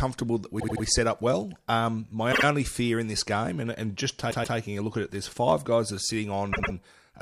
comfortable that we set up well. Um, my only fear in this game, and, and just taking a look at it, there's five guys that are sitting on a